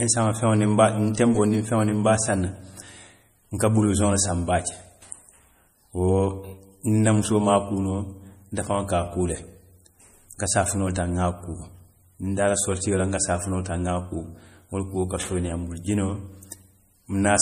ensaŋo feŋo niŋ n be ñiŋ tenboo feŋo niŋ n be a saŋ na, n ka buluusoŋo le saŋ baake, wo niŋ n na musoo maŋ a kuu noo, nte faŋo ka a kuu le, n ka safunoo taa n ŋa a kuu, niŋ n taata soritio la, n ka safunoo taa n ŋa a kuu, wo le kuo ka sooneeyaa n bulu, jinoo n niŋ a